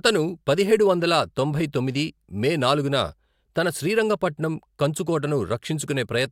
అతను పదిహేడు వందల తొంభై తొమ్మిది మే నాలుగున తన శ్రీరంగ పట్నం కంచుకోటను రక్షించుకునే